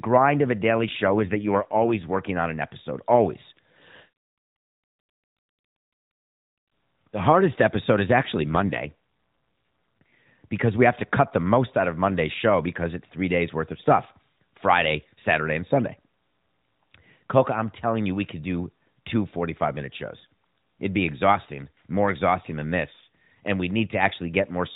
grind of a daily show is that you are always working on an episode, always. The hardest episode is actually Monday because we have to cut the most out of Monday's show because it's three days worth of stuff Friday, Saturday, and Sunday. Coca, I'm telling you, we could do two 45 minute shows. It'd be exhausting, more exhausting than this. And we need to actually get more